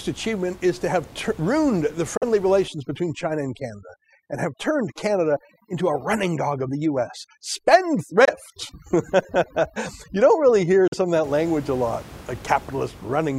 achievement is to have ruined the friendly relations between China and Canada and have turned Canada into a running dog of the U.S. Spendthrift! you don't really hear some of that language a lot a capitalist running